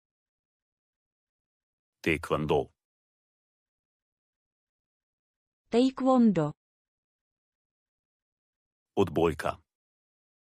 Taekwondo. Taekwondo. Odbojka.